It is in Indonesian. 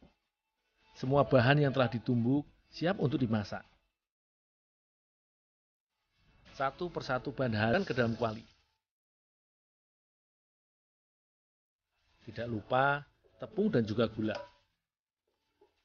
Semua bahan yang telah ditumbuk siap untuk dimasak. Satu persatu bahan hari ke dalam kuali. Tidak lupa tepung dan juga gula.